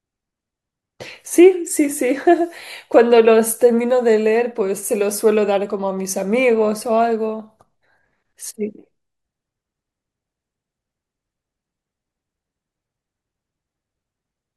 sí, sí, sí. Cuando los termino de leer, pues se los suelo dar como a mis amigos o algo. Sí.